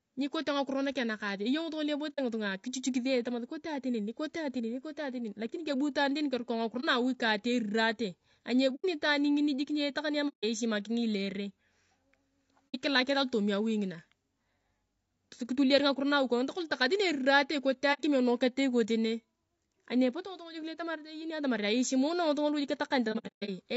nikote ngakiro nakong naka ati. Eya ngitunga lua epote ngitunga kichuchukis esi tamaa ikate ati neni, ikote ati neni, lakini kobu itaan tani kerukou vyakiro na awi kati erikaate, ani ebuni itoon ngini jik ni etarani atamar eishima keng ilere likilae esi alatoomi awi ngini. kituliasi ngakiro nawi kanyina takae tani eriraate ikote akim eriraate ikote ne, ani epote ngitunga jik lu eyenio atamar eishima ngitunga lu etakarite atamarea